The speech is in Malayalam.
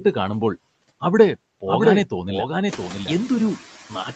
കാണുമ്പോള്‍ അവിടെ പോകാനേ തോന്നില്ല, എന്തൊരു